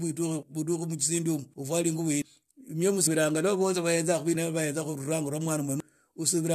iduuchi mushisindi umu ufwali ingubu yindi osubira lwa babozo bahenza khu bindu byene hibi lwa bahenza khu lurango lwa mwana wene musibila